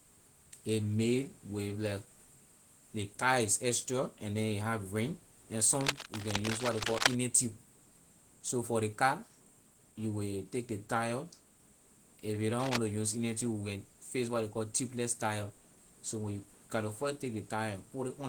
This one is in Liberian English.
a made with like ley tyre is extra and then it have ring and some a use what ley call inner tube so for ley car you when take ley tyre if you don't wanna inner tube we can fix what ley call tubeless tyre so when you gatto first take ley tyre and put ley on